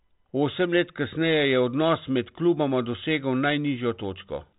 Osem let kasneje je odnos med kluboma dosegel najnižjo točko.